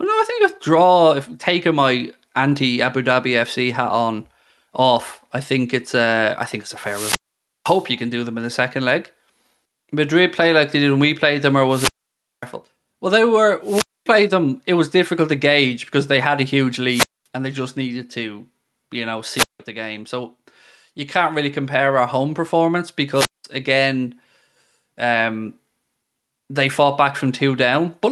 but no, I think if draw if taking my anti Abu Dhabi FC hat on off, I think it's a I think it's a fair you can do them in the second leg. Madrid play like they did when we played them, or was careful? Well, they were played them. It was difficult to gauge because they had a huge lead and they just needed to, you know, see out the game. So you can't really compare our home performance because again, um, they fought back from two down. But